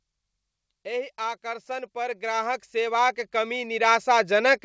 एहि आकर्षण पर ग्राहक सेवाक कमी निराशाजनक